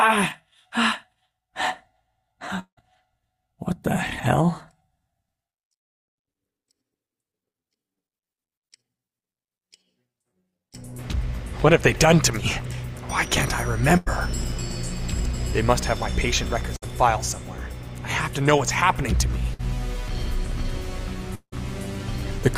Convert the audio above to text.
ah, ah. What the hell? What have they done to me? Why can't I remember? They must have my patient records on file somewhere. I have to know what's happening to me. The